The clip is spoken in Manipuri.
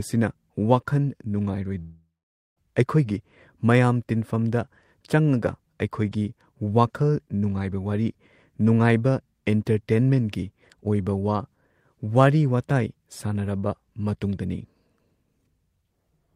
ꯋꯥꯈꯟ ꯅꯨꯡꯉꯥꯏꯔꯣꯢꯗꯧꯕ ꯑꯩꯈꯣꯏꯒꯤ ꯃꯌꯥꯝ ꯇꯤꯟꯐꯝꯗ ꯆꯪꯉꯒ ꯑꯈꯣꯏꯒꯤ ꯋꯥꯈꯜ ꯅꯨꯉꯥꯏꯕ ꯋꯥꯔꯤ ꯅꯨꯉꯥꯏꯕ ꯏꯟꯇꯔꯇꯦꯟꯃꯦꯟꯒꯤ ꯑꯣꯏꯕ ꯋꯥ ꯋꯥꯔꯤ ꯋꯇꯥꯏ ꯁꯥꯟꯅꯔꯕ ꯃꯇꯨꯡꯗꯅꯤ꯫